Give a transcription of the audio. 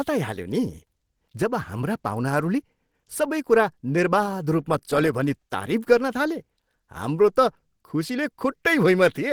बताइहाल्यो नि। जब हाम्रा पाहुनाहरूले सबै कुरा निर्बाध रूपमा चल्यो भनी तारिफ गर्न थाले, हाम्रो त खुसीले खुट्टै भुइँमा थिएन।